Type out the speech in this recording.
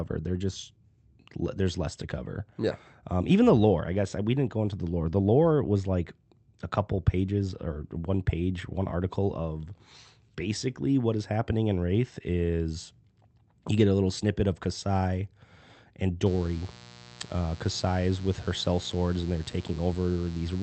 cover. They're just le- there's less to cover. Yeah. Um, even the lore, I guess I, we didn't go into the lore. The lore was like a couple pages or one page, one article of basically what is happening in Rathe is you get a little snippet of Kassai and Dory. Uh, Kassai is with her cell swords, and they're taking over these raiders